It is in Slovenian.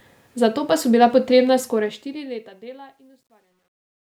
Za to pa so bila potrebna skoraj štiri leta dela in ustvarjanja.